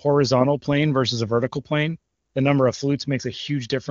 horizontal plane versus a vertical plane, the number of flutes makes a huge difference